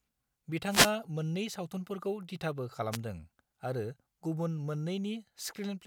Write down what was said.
बिथाङा मोननै सावथुनफोरखौ दिथाबो खालामदों आरो गुबुन मोननैनि